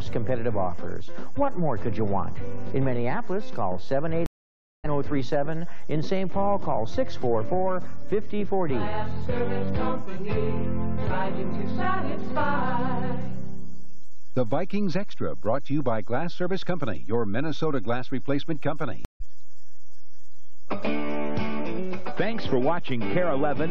competitive offers. What more could you want? In Minneapolis, call 788-9037. In St. Paul, call 644-5040. Glass Service Company, trying to satisfy. The Vikings Extra brought to you by Glass Service Company, your Minnesota glass replacement company. Thanks for watching KARE 11